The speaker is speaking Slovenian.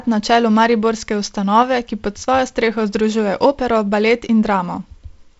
na čelu mariborske ustanove, ki pod svojo streho združuje opero, balet in dramo.